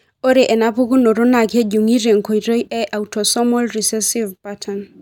Ore enapukunoto naa kejungi tenkoitoi e autosomal recessive pattern.